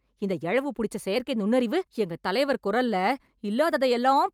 இந்த எழவு புடிச்ச செயற்கை நுண்ணறிவு எங்க தலைவர் கொரல்ல இல்லாததையெல்லாம்